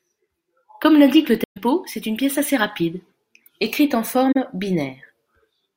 Comme l'indique le tempo, c'est une pièce assez rapide, écrite en forme binaire.